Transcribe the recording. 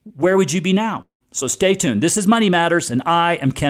where would you be now? So stay tuned. This is Money Matters, and I am Ken